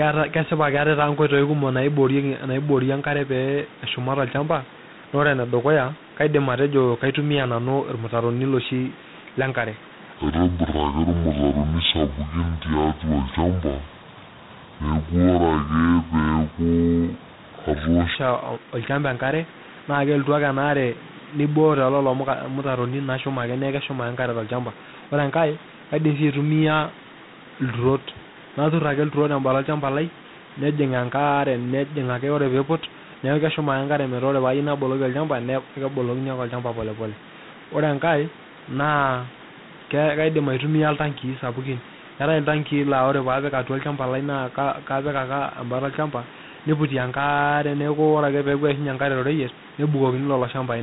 Kesipa keatae taata inkoitoii kumok naiboori inkare peeshuma te olchamba, naa ore ene dukuya kaidim atejo kaiitumiiya nanu irmitaroni loshii lenkare, aitobirr ake irmitaroni sapukin tiatua ilchamba neaku ore ake peaku atoosho olchamba enkare naa kelotu ake enaare neibooyo lelo irmitaroni naa ekeshuma ake inkare tolshamba, ore ikae kaidim sii aitumiiya irturot, naturr ake irturrot te mbata orshamba lai nejing' enkare ore peiput neaku keshuma ake inkare pataa ore paaayeu naboloki olchamba naaku kebolokini ake olchamba polepole ,ore enkae naa ekaidim aitumiya iltangii sapukin, eate oltangii naa ore paapik atua ilchamba lai naa kapik ake ebata olchamba neiputi enkare neaku ore ake peaku eishunye inkare te roroyiet nebukokini lelo shambai